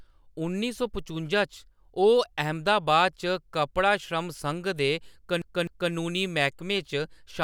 उन्नी सौ पचुंजा च ओह्‌‌ अहमदाबाद च कपड़ा श्रम संघ दे कनूनी मैह्‌‌‌कमे च